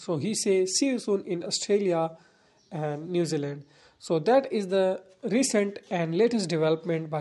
So he says see you soon in Australia and New Zealand. So that is the recent and latest development by